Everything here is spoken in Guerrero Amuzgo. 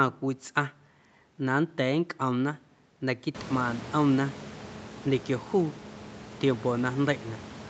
wii tsꞌaⁿ na nnda̱a̱ nncꞌomna na quitꞌmaⁿ nꞌomna ñequio juu tiempo na jndeiꞌnaꞌ